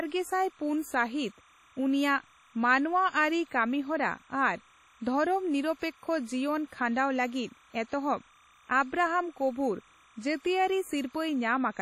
ᱵᱟᱨᱜᱮᱥᱟᱭ ᱯᱩᱱ ᱥᱟᱦᱤᱛ ᱩᱱᱤᱟᱜ ᱢᱟᱱᱚᱣᱟ ᱟᱹᱨᱤ ᱠᱟᱹᱢᱤ ᱦᱚᱨᱟ ᱟᱨ ᱫᱷᱚᱨᱚᱢ ᱱᱤᱨᱚᱯᱮᱠᱠᱷᱚ ᱡᱤᱭᱚᱱ ᱠᱷᱟᱸᱰᱟᱣ ᱞᱟᱹᱜᱤᱫ ᱮᱛᱚᱦᱚᱵ ᱟᱵᱨᱟᱦᱟᱢ ᱠᱳᱵᱷᱩᱨ ᱡᱟᱹᱛᱤᱭᱟᱹᱨᱤ ᱥᱤᱨᱯᱟᱹᱭ ᱧᱟᱢ